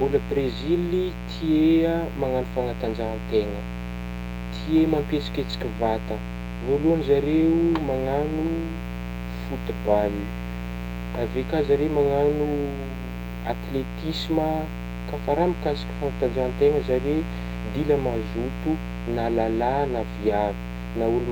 olo a Brezily tia eh ah magnagno fanantanjahantegna, tia eh mampihetsiketsika vata, voalohany zareo magnano football avy eo ka zare magnagno atletisma ka fa raha mikasiky fanantanjahategna zare dy la mazoto na lalahy na viavy na olo